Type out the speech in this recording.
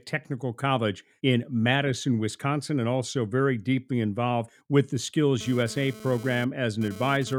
Technical College in Madison, Wisconsin, and also very deeply involved with the Skills USA program as an advisor.